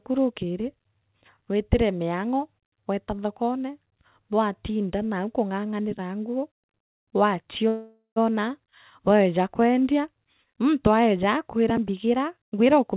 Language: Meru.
ruukiri, witire miang’o weeta thokore, bwatinda nau kung’ang’anira nguu wachionaa waeja kwendia, muntu aeja akwire mbigira. nguu iria